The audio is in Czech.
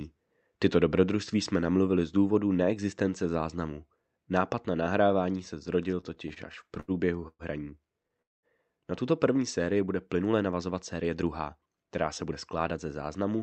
Tyto dobrodružství jsme namluvili z důvodu neexistence záznamu. Nápad na nahrávání se zrodil totiž až v průběhu hraní. Na tuto první sérii bude plynule navazovat série druhá, která se bude skládat ze záznamu